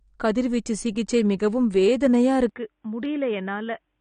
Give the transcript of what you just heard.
கதிர்வீச்சு சிகிச்சை மிகவும் வேதனையா இருக்கு முடியல என்னால